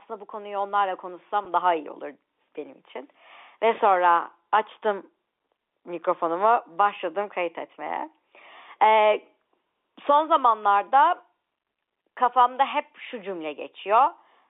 aslında bu konuyu onlarla konuşsam daha iyi olur benim için. Ve sonra açtım mikrofonumu başladım kayıt etmeye. E, son zamanlarda kafamda hep şu cümle geçiyor